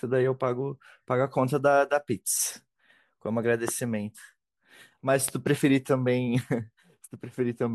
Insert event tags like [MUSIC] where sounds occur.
daí eu pago, pago a conta da, da Pix, como agradecimento. Mas se tu preferir também, [LAUGHS] se tu preferir também